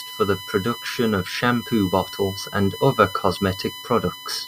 for the production of shampoo bottles and other cosmetic products.